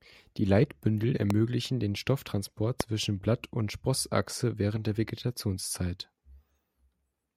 Die Leitbündel ermöglichen den Stofftransport zwischen Blatt und Sprossachse während der Vegetationszeit.